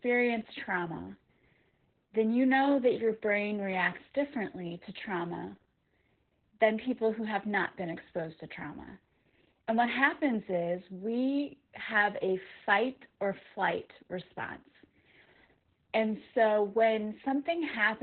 experienced trauma, then you know that your brain reacts differently to trauma than people who have not been exposed to trauma. And what happens is we have a fight or flight response. And so when something happens